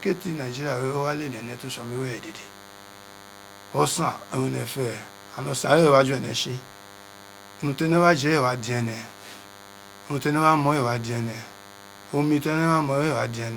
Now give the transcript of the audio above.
ini gerin we o wa lele ene to tse oma iwene ate de osun orun ene fe and osan we ee wa ee wa re ji ene tsi wurun teme wa je ee wa dene urun tene wa mon ee wa di ene owi tene wa moin ee diene